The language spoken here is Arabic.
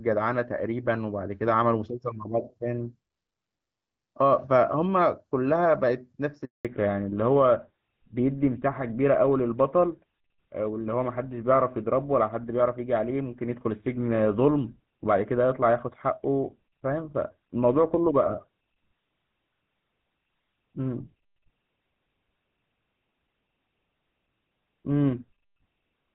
الجدعنة تقريبا وبعد كده عملوا مسلسل مع بعض تاني اه فهم كلها بقت نفس الفكرة يعني اللي هو بيدي مساحة كبيرة أوي للبطل آه، واللي هو محدش بيعرف يضربه ولا حد بيعرف يجي عليه ممكن يدخل السجن ظلم وبعد كده يطلع ياخد حقه فاهم ف... الموضوع كله بقى امم امم